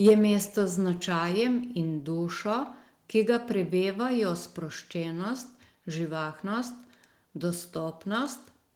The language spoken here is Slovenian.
je mesto z značajem in dušo, ki ga prevevajo sproščenost, živahnost, dostopnost